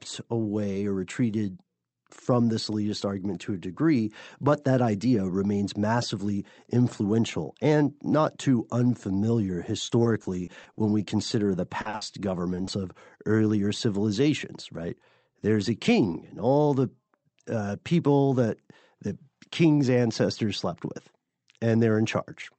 away or retreated from this elitist argument to a degree, but that idea remains massively influential and not too unfamiliar historically when we consider the past governments of earlier civilizations, right? There's a king and all the uh, people that the king's ancestors slept with, and they're in charge.